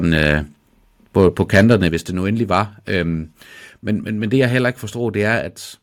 uh, på, på kanterne, hvis det nu endelig var. Øhm, men, men, men det jeg heller ikke forstår, det er, at